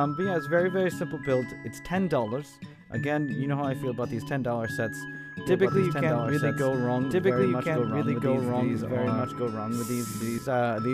Um, but yeah, it's very, very simple build. It's $10. Again, you know how I feel about these $10 sets. Typically, you can't really go wrong, very much go wrong with these. These are uh, these